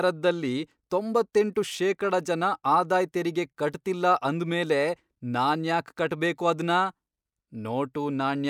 ಭಾರತ್ದಲ್ಲಿ ತೊಂಬತ್ತೆಂಟು ಶೇಕಡ ಜನ ಆದಾಯ್ ತೆರಿಗೆ ಕಟ್ತಿಲ್ಲ ಅಂದ್ಮೇಲೆ ನಾನ್ಯಾಕ್ ಕಟ್ಬೇಕು ಅದ್ನ?! ನೋಟು, ನಾಣ್ಯ,